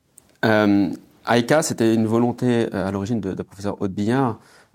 euh, AICA, c'était une volonté euh, à l'origine de, professeur Aude